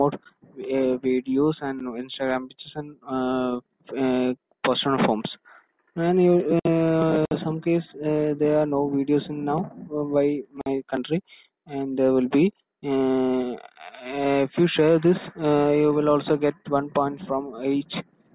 promote videos and instagram pictures and uh, post on forms and you so some case uh, there are no videos in now uh, by my country and there will be if uh, you share this you will also get one point from each